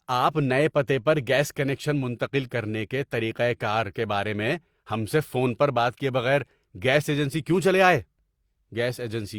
آپ نئے پتے پر گیس کنکشن منتقل کرنے کے طریقہ کار کے بارے میں ہم سے فون پر بات کیے بغیر گیس ایجنسی کیوں چلے آئے؟ (گیس ایجنسی